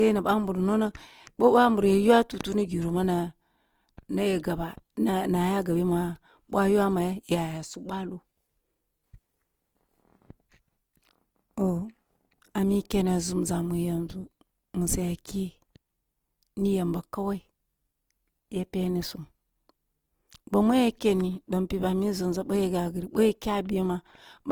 the ni ɓamburum nom ɓoh ɓamburum yu’ah a tutuh ni girhi yo ma, ma na nag aba nay a gabe ma, ɓoh a yuah ma ya sugh ɓolo, a mi kene nzumza mu yanzu mu sa ya ke ni yamba kawai ya punisum, ba mu ya kene dom pip a mi nzumza ɓoh ya ga ghiri ɓoh, ya kgah be ma,